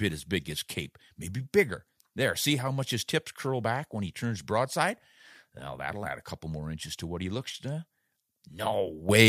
bit as big as Cape, maybe bigger. There, see how much his tips curl back when he turns broadside? Well, that'll add a couple more inches to what he looks to. Uh, no way.